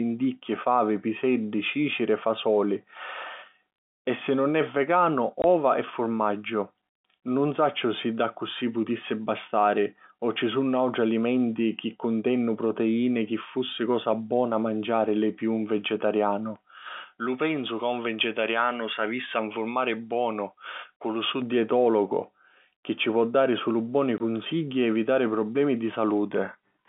linticchi, favi, piseddi, cìciri, fasoli e, si nun è veganu, ova e furmaggiu. Nun sacciu si daccussì putissi bastari o ci sunnu àutri alimenti chi cuntènnu proteìni chi fussi cosa bona manciàrili pi un vegetarianu. Iu pensu ca un vegetarianu s'avissi a nfurmari bonu cu lu so dietòlogu, chi ci po dari sulu boni cunsigghi e evitari problemi di saluti.